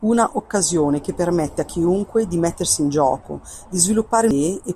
Una occasione che permette a chiunque di mettersi in gioco, di sviluppare idee e